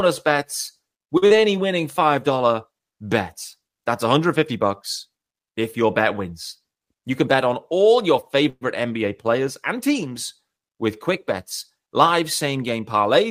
bets with any winning $5 bet. That's 150 bucks if your bet wins. You can bet on all your favorite NBA players and teams with quick bets, live same game parlays,